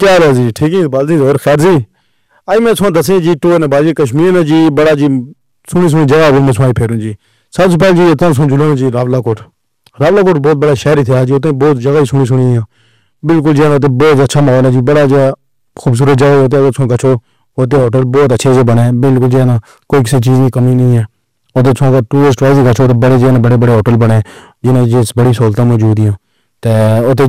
کیا حال ہے جی، ٹھیک ہے جی تے خیر جی، آج میں تہانوں دساں جی ٹور نمبر اک کشمیر وچ جی، وڈا جی سنئی سنئی تھاںواں تے میں سوِنگ پھرساں۔ سبھ توں پہلے جیہڑا سنجو لوں جی راولا کوٹ۔ راولا کوٹ بہت وڈا شہر ہے جی، بہت تھاں سنیا سنایا اے۔ بالکل جیویں بہت چنگا ماحول ہے جی وڈا خُوبصورت۔ تھاں ہوندے نیں۔ تاں چھوڑو اوہ تاں ہوٹل بہت چنگیاں بنیاں نیں۔ بالکل یانے کوئی چیز دی کمی نئیں تے ٹورسٹ ویسی کجھ تاں وڈے وڈے وڈے ہوٹل بنے ہوئے نیں جیہڑے وڈیاں سہولتاں موجود نیں۔ تاں اوتھے